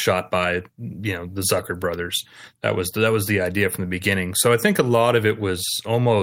shot by you know the Zucker brothers. That was that was the idea from the beginning. So I think a lot of it was almost